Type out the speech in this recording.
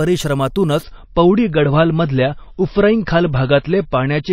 परिश्रमातूनच पौड़ी गढ़वाल मधल्या उफरैंखाल भागातले पाण्याचे